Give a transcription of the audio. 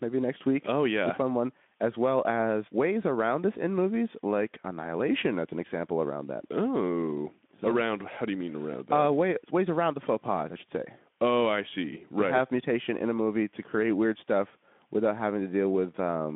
maybe next week. Oh yeah, fun one. As well as ways around this in movies, like Annihilation as an example around that. Oh, so, around? How do you mean around that? Uh, way, ways around the faux pas, I should say. Oh, I see. Right, to have mutation in a movie to create weird stuff without having to deal with um,